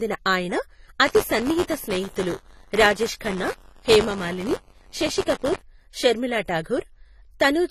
ఆయన అతి సన్నిహిత స్నేహితులు రాజేష్ ఖన్నా, హేమమాలిని, శశి కపూర్, షర్మిలా ఠాగూర్, తనూజ,